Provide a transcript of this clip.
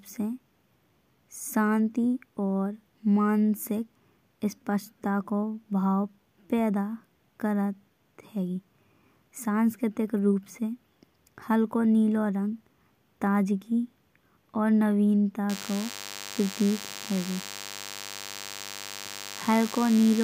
से शांति। और मानसिक स्पष्टता को भाव पैदा करत हैंगी। सांस्कृतिक रूप से हलको नीला रंग ताजगी और नवीनता को प्रतीक हैंगो। हलको नीला